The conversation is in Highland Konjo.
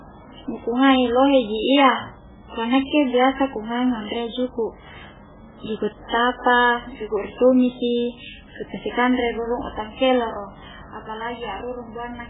ku ngai lohe ji iya ka nakke biasa ku ngai nganrea juku', juku' tapa, juku' ri tumisi, ri pasi kanre rurung utang keloro apalagi a'rurung buanna